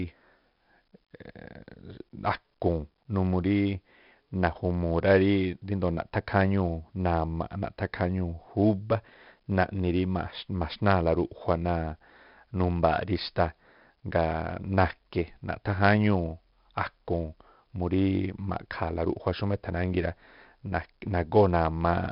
aku̱u̱n numuu rí naju̱muu rá ríí ríndoo̱ naꞌthá kháñuu̱ na̱ma̱ꞌ, naꞌthá kháñuu̱ júbá, naꞌni rí maxnáa̱la ruꞌjua náa̱ numbaaꞌ rí xtáa̱, ngaa̱ na̱ke̱ naꞌthá jáñuu̱ aku̱u̱n murí ma̱ꞌkha̱a̱la ruꞌjua, xúmá e̱tha̱ nángíi̱ rá, nagóo̱ na̱maa̱ꞌ